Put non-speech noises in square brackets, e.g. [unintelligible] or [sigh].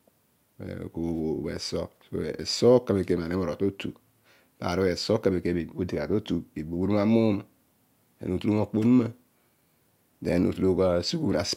[unintelligible] eso kamem kamem na neghe gha morol to tu molo oburum amuum. otolom asuguugh. otolom